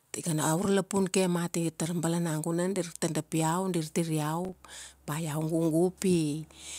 tikana, aura lapun ke mati tara balanagunan dir tadap iau dir tir iau, ba iau gugu pi